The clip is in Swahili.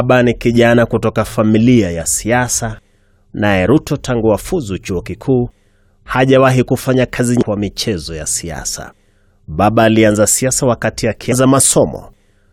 ni kijana kutoka familia ya siasa, naye Ruto tangu wafuzu chuo kikuu hajawahi kufanya kazi isipokuwa michezo ya siasa. Baba alianza siasa wakati akianza masomo.